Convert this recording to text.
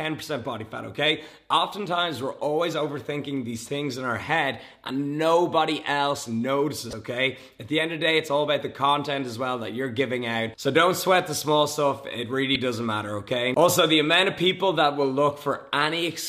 10% body fat, okay? Oftentimes we're always overthinking these things in our head and nobody else notices, okay? At the end of the day, it's all about the content as well that you're giving out. So don't sweat the small stuff. It really doesn't matter, okay? Also, the amount of people that will look for any